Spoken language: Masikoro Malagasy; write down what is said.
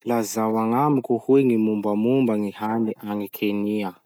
Lazao agnamiko hoe gny mombamomba gny hany agny Kenya?